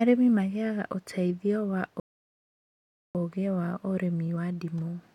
Arĩmi magĩaga ũteithio wa ũũgĩ wa ũrĩmi wa ndimũ